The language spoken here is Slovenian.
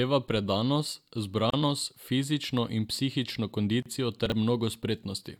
predanost, zbranost, fizično in psihično kondicijo ter mnogo spretnosti.